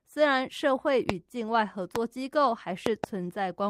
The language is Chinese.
虽然社会与境外合作机构还是存在观